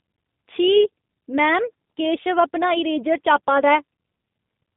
छी! मैम, केशव अपना इरेजर चापा दा ऐ।